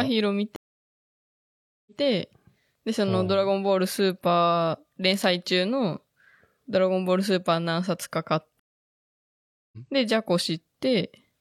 ーヒーロー見て、で、その、ドラゴンボールスーパー連載中の、ドラゴンボールスーパー何冊か買って、で、ジャコ知って、